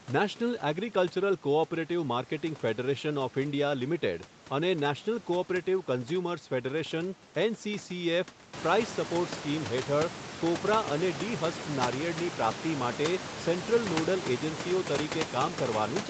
national agricultural cooperative marketing federation of India limited અને national cooperative consumers federation NCCF price support scheme હેઠળ કોપરા અને dehusked નારિયેળની પ્રાપ્તિ માટે સેન્ટ્રલ નોડલ એજન્સીઓ તરીકે કામ કરવાનું